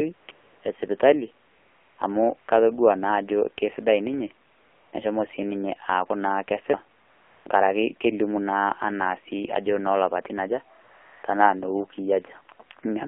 esipitalii amu katodua naa ajoo keisidai ninyee neshomoo sii ninyee aaku naa aaku naa kesipaa ng'arakee naa kelimuu naa anaa sii ajoo nolopatin ajaa tanaa nowikii ajaa inia